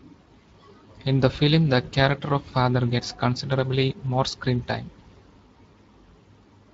In the film, the character of "Father" gets considerably more screen time.